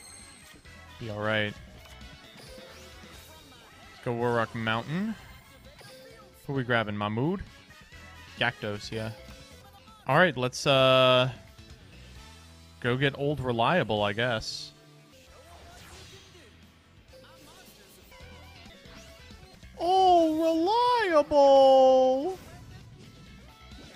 be all right. Let's go Warrock Mountain. Who are we grabbing? Mammud? Gactos, yeah. Alright, let's uh go get old reliable, I guess. Oh, reliable!